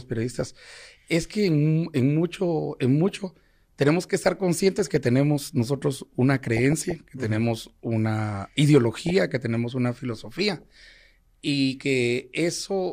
periodistas, es que en, mucho, en mucho tenemos que estar conscientes que tenemos nosotros una creencia, que tenemos una ideología, que tenemos una filosofía, y que eso